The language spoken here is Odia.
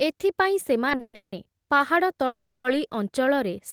ଏଥିପାଇଁ ସେମାନେ, ପାହାଡ଼ତଳି ଅଞ୍ଚଳରେ